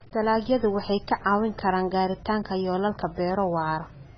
Dalagyadu waxay kaa caawin karaan gaaritaanka yoolalka beero waara.